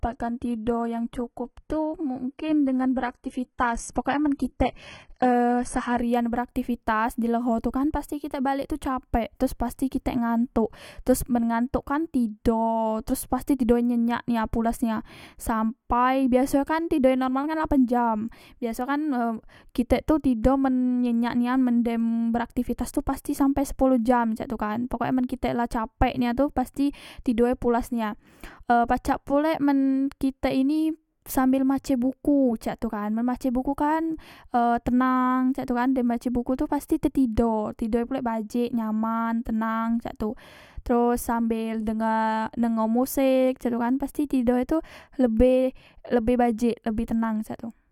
mendapatkan tido yang cokop tu mungkin dengan beraktivitas pokoke men kitek e seharian beraktivitas di leho tu kan pasti kitek balek tu capek teros pasti kitek ngantok teros men ngantok kan tido teros pasti tido e nyenyak nia pules nia sampai biaso e kan tidoe normal kan lapan jam biaso kan e kitek tu tido men nyenyak nian men dem beraktivitas tu pasti sampai sepolo jam cak tu kan pokoke kitek men la capek nian tu pasti tido e pulas nian e pacak pulek men kitek ini sambel mace buku cak tu kan men mace buku kan e tenang cak tu kan dem mace buku tu pasti tetido tidoe pulek bajek nyaman tenang cak tu teros sambel denge dengo musek cak tu kan pasti tidoe tu lebe lebe bajek lebe tenang cak tu